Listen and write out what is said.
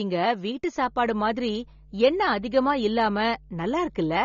இங்க வீட்டு சாப்பாடு மாதிரி, எண்ண அதிகமா இல்லாம, நல்லா இருக்குல்ல..